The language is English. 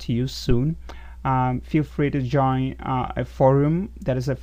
to you soon. Um, feel free to join uh, a forum. That is a